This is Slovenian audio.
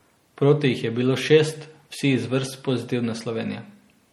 Proti jih je bilo šest, vsi iz vrst Pozitivne Slovenije.